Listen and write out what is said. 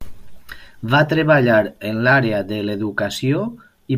Va treballar en l'àrea de l'educació i